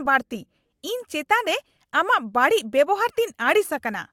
ᱵᱟᱹᱲᱛᱤ , ᱤᱧ ᱪᱮᱛᱟᱱ ᱨᱮ ᱟᱢᱟᱜ ᱵᱟᱹᱲᱤᱡ ᱵᱮᱣᱦᱟᱨ ᱛᱮᱧ ᱟᱹᱲᱤᱥ ᱟᱠᱟᱱᱟ ᱾